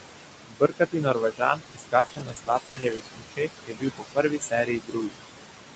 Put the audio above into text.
Brkati Norvežan, ki skače na Slatnarjevih smučeh, je bil po prvi seriji drugi.